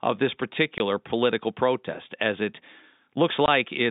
of this particular political protest, as it looks like it's